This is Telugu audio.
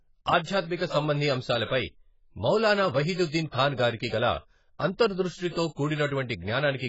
ఆధ్యాత్మిక సంబంధి అంశాలపై మౌలానా వహీదుద్దీన్ ఖాన్ గారికిి గల అంతర్ దృష్టితో కూడినటువంటి జ్ఞానానికి